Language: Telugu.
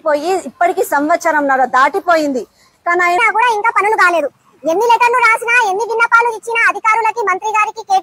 చెప్పిపోయి ఇప్పటికీ నర దాటిపోయింది కానీ అయినా కూడా ఇంకా పనులు కాలేదు ఎన్ని లెటర్లు రాసినా ఎన్ని విన్నపాలు ఇచ్చినా అధికారులకి మంత్రి గారికి